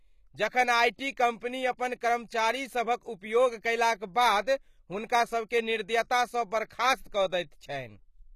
जखन I T company अपन कर्मचारीसभक उपयोग कयलाक बाद हुनका सभकेँ निर्दयतासँ बर्खास्त कऽ दैत छन्हि।